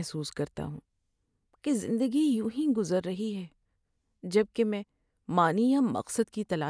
محسوس کرتا ہوں کہ زندگی یونہی گزر رہی ہے جب کہ میں معنی یا مقصد کی تلاش